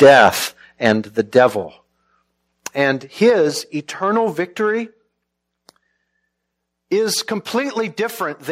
death and the devil and his eternal victory is completely different